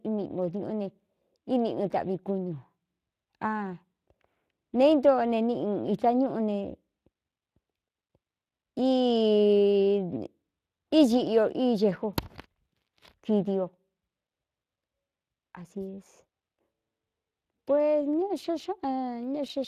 íniꞌi ngo diuꞌún ne íniꞌɨn taꞌvi kúñu a nee ítoo ne niꞌɨn īta ñúꞌu ne ídiꞌio icejo kidio asies pues ña xa xaꞌan ña xe